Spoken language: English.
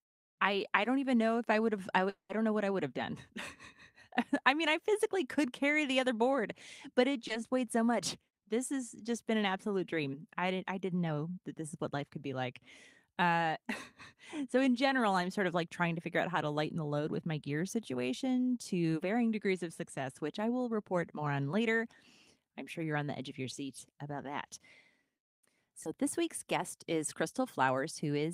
I I don't even know if I would have I w- don't know what I would have done. I mean, I physically could carry the other board, but it just weighed so much. This has just been an absolute dream. I didn't I didn't know that this is what life could be like. Uh, so in general, I'm sort of like trying to figure out how to lighten the load with my gear situation to varying degrees of success, which I will report more on later. I'm sure you're on the edge of your seat about that. So, this week's guest is Krystal Flowers, who is